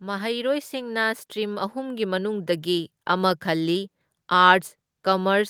ꯃꯍꯩꯔꯣꯏꯁꯤꯡꯅ ꯁꯇ꯭ꯔꯤꯝ ꯑꯍꯨꯝꯒꯤ ꯃꯅꯨꯡꯗꯒꯤ ꯑꯃ ꯈꯜꯂꯤ, ꯑꯥꯔꯠꯁ, ꯀꯝꯃꯔꯁ